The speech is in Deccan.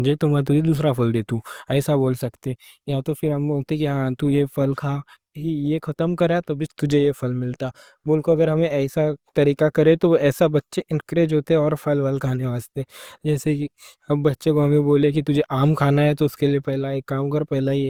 تو میں تجھے دوسرا فل دے توں، ایسا بول سکتے۔ یا تو پھر ہم بولتے کہ ہاں توں یہ فل کھا، یہ ختم کریا تو بھی تجھے یہ فل ملتا بولکو۔ اگر ہم ایسا طریقہ کرے تو ایسا بچے انکریج